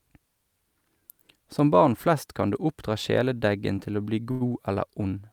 Som barn flest, kan du oppdra kjæledeggen til å bli god eller ond.